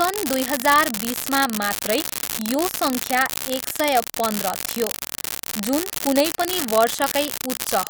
सन् दुई हजार बिसमा मात्रै यो सङ्ख्या एक सय पन्ध्र थियो, जुन कुनै पनि वर्षकै उच्च